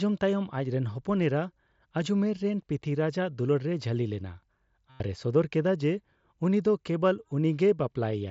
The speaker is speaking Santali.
ᱛᱟᱭᱚᱢ ᱟᱪᱨᱮᱱ ᱦᱚᱯᱚᱱᱮᱨᱟ ᱟᱡᱩᱢᱮᱨ ᱨᱮᱱ ᱯᱤᱛᱷᱤᱨᱟᱡᱽ ᱟᱜ ᱫᱩᱞᱟᱹᱲ ᱨᱮᱭ ᱡᱷᱟᱹᱞᱤ ᱞᱮᱱᱟ ᱟᱨ ᱮ ᱥᱚᱫᱚᱨ ᱠᱮᱫᱟ ᱡᱮ ᱩᱱᱤ ᱫᱚ ᱠᱮᱵᱚᱞ ᱩᱱᱤᱜᱮᱭ ᱵᱟᱯᱞᱟᱭᱮᱭᱟ